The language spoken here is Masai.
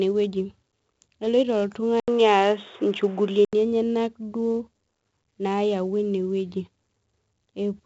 enewueji eloito oltungani aas nchuguliini enyenak nayawua enewueji